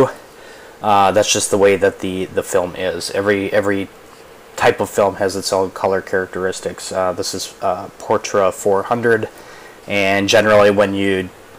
Uh, that's just the way that the, the film is. Every, every type of film has its own color characteristics. Uh, this is uh, Portra 400, and generally when you